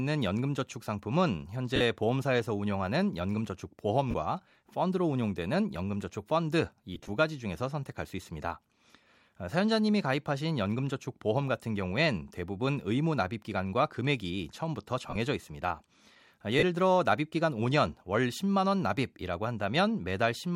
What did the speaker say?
있는 연금저축 상품은 현재 보험사에서 운영하는 연금저축 보험과 펀드로 운용되는 연금저축 펀드 이 두 가지 중에서 선택할 수 있습니다. 아, 사연자님이 가입하신 연금저축보험 같은 경우엔 대부분 의무 납입 기간과 금액이 처음부터 정해져 있습니다. 아, 예를 들어 납입 기간 5년, 월 10만 원 납입이라고 한다면 매달 10만